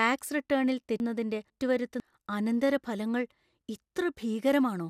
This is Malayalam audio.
ടാക്സ് റിട്ടേണിൽ തെറ്റ് വരുത്തുന്നതിന്‍റെ അനന്തരഫലങ്ങൾ ഇത്ര ഭീകരമാണോ?